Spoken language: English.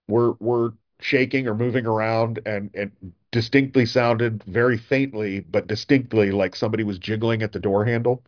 were were shaking or moving around and it distinctly sounded very faintly, but distinctly like somebody was jiggling at the door handle.